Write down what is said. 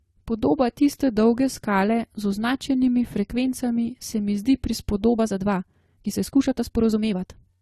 Podoba tiste dolge skale z označenimi frekvencami se mi zdi prispodoba za dva, ki se skušata sporazumevat.